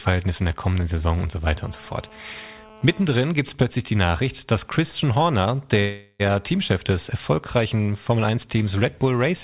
Kräfteverhältnis in der kommenden Saison und so weiter und so fort. Mittendrin gibt's plötzlich die Nachricht, dass Christian Horner, der Teamchef des erfolgreichen Formel 1-Teams Red Bull Racing,